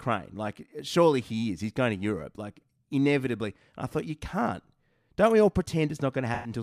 Ukraine? Like, surely he is. He's going to Europe. Like, inevitably. I thought, you can't. Don't we all pretend it's not going to happen until